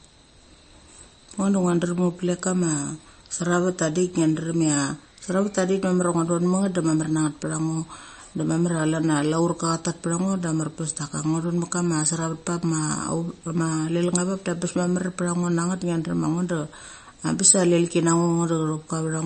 Ngo de ngia drem ngo pelek kama seravet tadik ngia drem cha seravet de mamar cha ngo dong met nget de mamar na nget ptha ngo. De mamar ia laurka cha tat ptha ngo de a marpes daka ngo thon met kama seravet pap ma lelngavop de bes mamar pecha ngo nget ngia drem cha ngo de abes ia alelki ngo ngo dei chethopka vetha